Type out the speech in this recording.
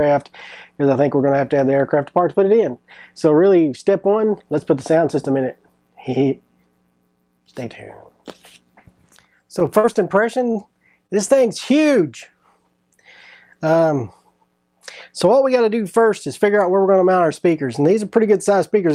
because I think we're going to have to have the aircraft apart to put it in. So really, step one, let's put the sound system in it. Stay tuned. So first impression, this thing's huge. Um, so what we got to do first is figure out where we're going to mount our speakers. And these are pretty good sized speakers.